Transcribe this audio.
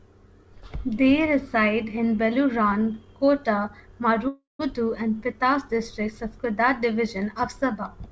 They reside in Beluran, Kota Marudu, and Pitas districts of Kudat Division of Sabah.